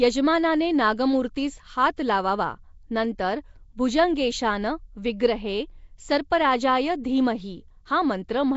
यजमानाने नागमूर्तीस हात लावावा नंतर भूजङगेशान विग्रहे सर्पराजाय धीमहि हा मंत्र